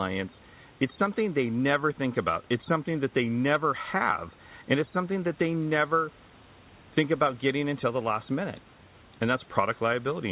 clients, it's something they never think about. It's something that they never have. And it's something that they never think about getting until the last minute and that's product liability